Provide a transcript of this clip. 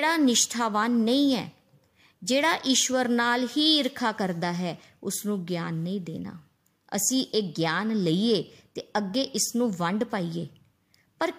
ਨਿਸ਼ਠਾਵਾਨ ਨਹੀਂ ਹੈ ਜਿਹੜਾ ਈਸ਼ਵਰ ਨਾਲ ਹੀ ਈਰਖਾ ਕਰਦਾ ਹੈ ਉਸ ਨੂੰ ਗਿਆਨ ਨਹੀਂ ਦੇਣਾ ਅਸੀਂ ਇਹ ਗਿਆਨ ਲਈਏ ਤੇ ਅੱਗੇ ਇਸ ਨੂੰ ਵੰਡ ਪਾਈਏ ਪਰ